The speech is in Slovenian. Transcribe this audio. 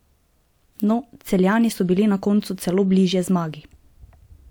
No, Celjani so bili na koncu celo bližje zmagi!